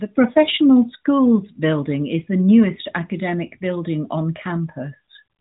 The Professional Schools Building is the newest academic building on campus.